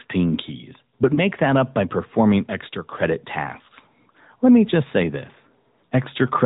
16 keys, but make that up by performing extra credit tasks. Let me just say this extra